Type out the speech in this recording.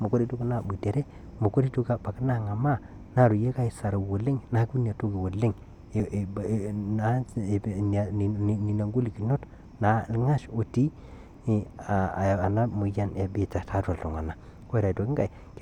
mekore eitoki naabuatere, mekore eitoki abaki naang'amaa naaroyieki aisarau oleng, naaku ina toki oleng naa nenia ingolikinot naa lng'ash otii ana imoiyian ebiita teatu ltungana, kore aitoki inkae